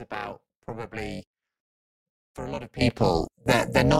about probably for a lot of people, they're, they're not